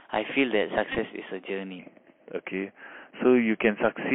I feel that success is a journey okay so you can succeed